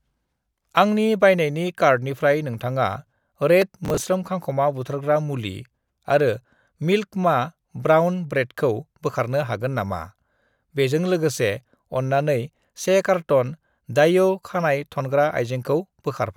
"आंनि बायनायनि कार्टनिफ्राय नोंथाङा रैद मोस्रोम-खांखमा बुथारग्रा मुलि आरो मिल्क मा ब्राउन ब्रेडखौ बोखारनो हागोन नामा? बेजों लोगोसे, अन्नानै 1 कारट'न दायऔ खानाय थनग्रा आयजेंखौ बोखारफा।"